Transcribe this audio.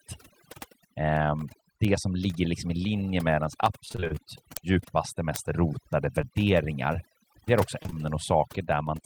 Eh, det som ligger liksom i linje med ens absolut djupaste, mest rotade värderingar. Det är också ämnen och saker där man tenderar